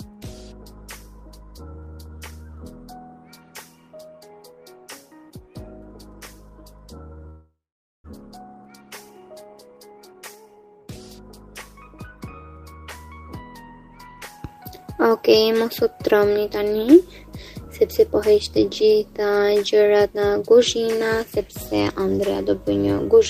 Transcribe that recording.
Ok, mos u tromni tani, sepse po hej të gjitha gjërat në kuzhinë, sepse Andrea do bëj një kuzhinë